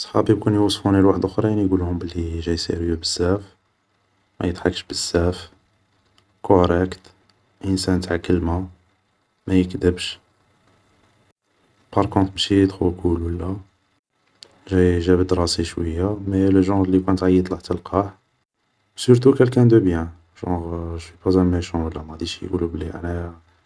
صحابي وكان يوصفوني لوحدخرين يقولهم بلي جاي سيريو بزاف, ما يضحكش بزاف, كوراكت, انسان تاع كلمة, مايكدبش, بار كونتر ماشي طخو كول ولا, جاي جابد راسي شوية, مي لو جونغ لي وكان تعيطله تلقاه, سورتو كالكان دو بيان جونغ جونوسوي با ان ميشون ماغاديش يقولولك بلي انايا